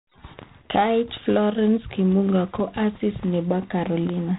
Kait Florence Kimbunga Kong asis nebo Carolina.